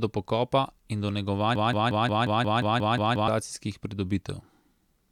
do pokopa in do negovanja civilizacijskih pridobitev.